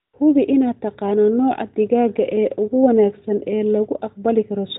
Hubi inaad taqaano nooca digaaga ee ugu wanaagsan ee laga aqbali karo